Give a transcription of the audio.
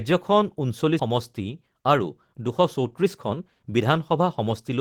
ৰাজ্যখন ৩৯খন সমষ্টি আৰু ২৩৪খন বিধানসভা সমষ্টি